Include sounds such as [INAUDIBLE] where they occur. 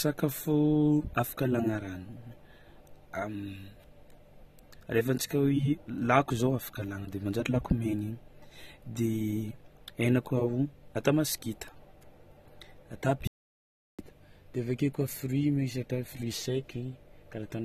sakafo afaka alàgna rano [HESITATION] rehefa antsika ho i- lako zao afaka alàgna de manjary lako maigny de hena koa o atao masikita, atapy masikita de avy ake koa fruit misy atao hoe fruit sec karaha toy